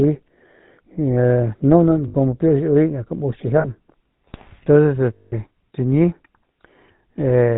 tanuunan kumu piu xiuy de biu kamus xijiang entonces chiñi e